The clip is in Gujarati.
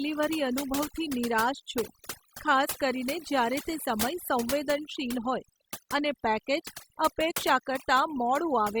ડિલિવરી અનુભવથી નિરાશ છું, ખાસ કરીને જ્યારે તે સમય સંવેદનશીલ હોય અને પેકેજ અપેક્ષા કરતાં મોડું આવે.